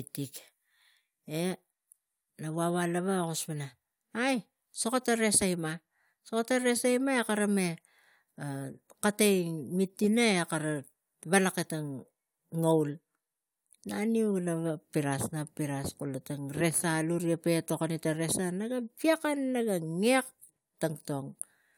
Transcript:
mitig na vava lava ga kus, ai suka tang resa ima- suka tang resa ima e kara katei ine e kara valaki tang ngoul. naniu naga nak piras ina resa alu rik etok gi tang resa. Naga viken tatog